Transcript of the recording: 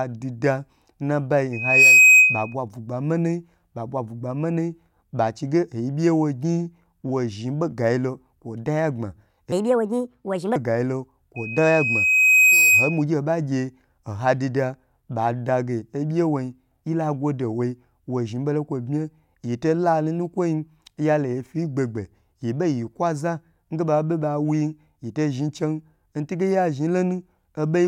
dida kwo ohaya nbaba zhn bugba mana ba bwa budgba manai bachige oyi byi ye gyn wozhn bo gayilo kwo daya gbma, oyi biye wogn wo zhn bo gayilo kwo dayagbma so nho bugyi hoba gye oha dida badage obyi woi yila gode woi wo zhi bolo kwo bma wotolo hali nakwoyi yalo yifi ngbegbe yaho yi kwa nge babe bawuyi yito zhn che